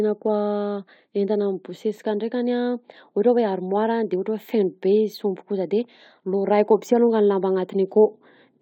a aa entana mibosesika ndrekany a ohatra hoe armoir a de ohatra hoe feno be izy sy omby koa de lorahiko aby si alongany lamba anatiny akao